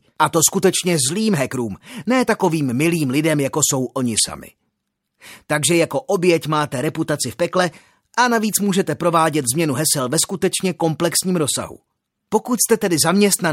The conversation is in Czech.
A to skutečně zlým hackerům, ne takovým milým lidem, jako jsou oni sami takže jako oběť máte reputaci v pekle a navíc můžete provádět změnu hesel ve skutečně komplexním rozsahu. Pokud jste tedy zaměstnanec